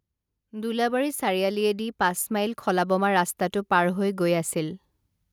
দোলাবাৰী চাৰিআলিয়েদি পাচঁমাইল খলা বমা ৰাস্তাটো পাৰ হৈ গৈ আছিল